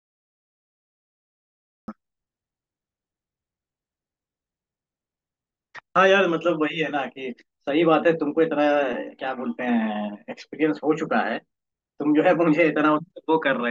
हाँ यार मतलब वही है ना कि सही बात है तुमको इतना क्या बोलते हैं एक्सपीरियंस हो चुका है तुम जो है मुझे इतना वो कर रहे